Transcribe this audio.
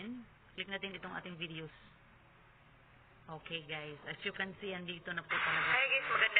Click natin itong ating videos. Okay guys, as you can see, andito na po talaga. Hi guys, magandang